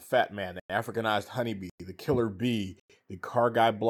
fat man, the Africanized honeybee, the killer bee, the car guy blog